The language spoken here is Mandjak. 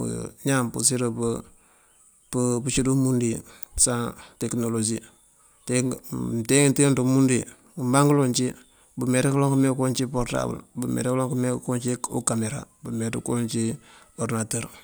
ñáan purësir pëci di umundu wi san tekënolosi mte- këte ţi umundu wi ngëbangëlon ci bëmeţ kalon këme ko unciwi uporëtabël bëmeţ kalon këme ko unciwi ukamera bëmeţ ko unciwi uworënatër.